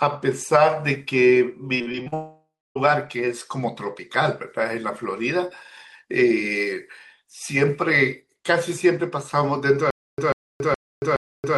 a pesar de que vivimos lugar que es como tropical, ¿verdad? En la Florida, eh, siempre, casi siempre pasamos dentro